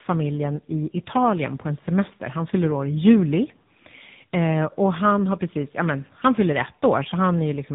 familjen i Italien på en semester. Han fyller år i juli. Eh, och han har precis, ja men han fyller ett år, så han är ju liksom